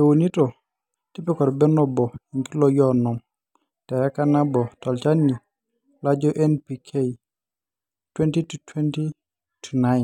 iunito tipika orbene obo inkiloe onom te eika nabo tolchani laijo NPK(20:20:9,